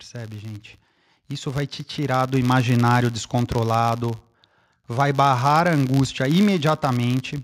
percebe, gente? Isso vai te tirar do imaginário descontrolado, vai barrar a angústia imediatamente